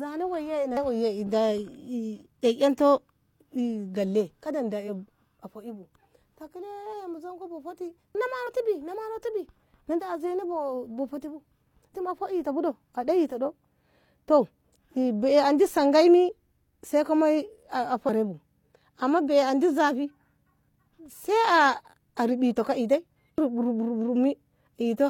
zano woi e in ei woiye inda in ɗei ento gyalle kada a ho'ibu ta kile mu zanko bo hoti namanoti bi namanoti bi nanta a zena bo hoti bu hoti me a ho'i to bu ɗo a ɗayi toh toh bei andi sange me sai ka moyi a ho'a marai bu amma bei andi zafi sai a rubi to ka'i rub rub mi ito